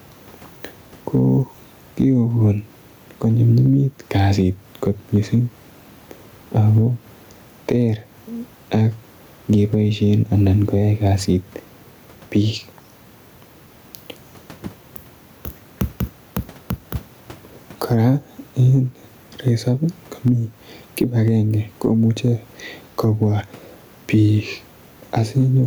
ko kikogon konyumyumit kasit missing ako ter ak ingeboisien anan koyai kasit biik, kora en resop komi kibagenge komuche kobwa biik